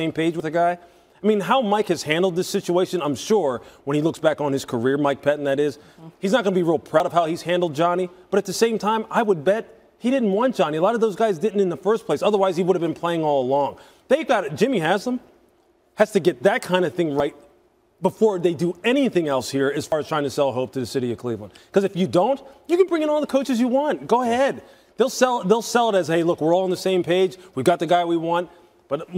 page with a guy? I mean, how Mike has handled this situation, I'm sure when he looks back on his career, Mike Pettine, that is, he's not going to be real proud of how he's handled Johnny. But at the same time, I would bet he didn't want Johnny. A lot of those guys didn't in the first place. Otherwise, he would have been playing all along. They have got it. Jimmy them. has to get that kind of thing right before they do anything else here as far as trying to sell hope to the city of Cleveland. Because if you don't, you can bring in all the coaches you want. Go ahead. They'll sell, they'll sell it as, hey, look, we're all on the same page. We've got the guy we want. But